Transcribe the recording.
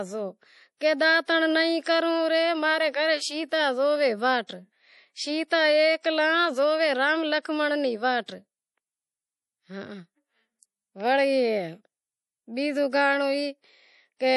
زائو کہے ڈانتڑ نہیں کروں ماں رے گھرے چھیتا زوئے واٹ چھیتا ایکلاں زوئے رام لکھمنڑ نی واٹ وڑی بیزو گانڑو ای کہ